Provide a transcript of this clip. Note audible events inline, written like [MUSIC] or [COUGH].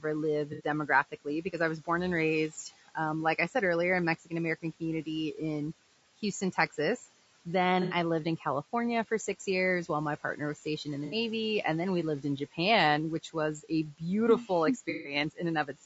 ever lived demographically because I was born and raised, um, like I said earlier, in Mexican American community in Houston, Texas. Then I lived in California for six years while my partner was stationed in the Navy. And then we lived in Japan, which was a beautiful [LAUGHS] experience in and of